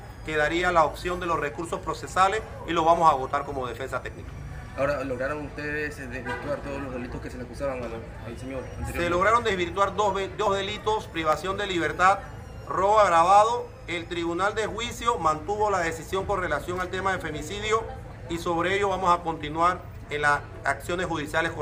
quedaría la opción de los recursos procesales y lo vamos a votar como defensa técnica. Ahora, ¿lograron ustedes eh, desvirtuar todos los delitos que se le acusaban al, señor Se lograron desvirtuar dos, dos delitos, privación de libertad, robo agravado. El Tribunal de Juicio mantuvo la decisión con relación al tema de femicidio y sobre ello vamos a continuar en las acciones judiciales